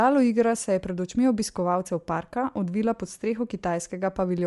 Žaloigra se je pred očmi obiskovalcev parka odvila pod streho kitajskega paviljona.